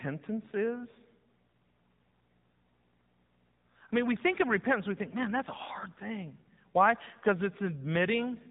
repentance is? I mean, we think of repentance, we think, man, that's a hard thing. Why? Because it's admitting